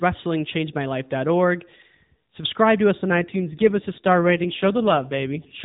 wrestlingchangemylife.org. Subscribe to us on iTunes, give us a star rating, show the love, baby. Show